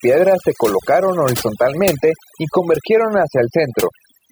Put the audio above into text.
piedras se colocaron horizontalmente y convergieron hacia el centro.